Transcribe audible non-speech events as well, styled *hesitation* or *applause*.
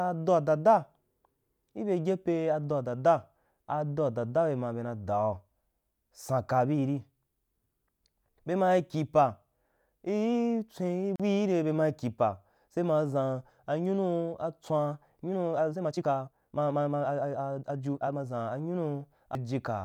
dwa dada i be gyepe a doa dada adoa da da be, ma be na dau san kaa bii ri be mai kyipa i-i tswin bui ire be ma kyi pa se ma ʒan nyunu tswan se ma chika mamma *hesitation* aju ma ʒan amjunu unla jiku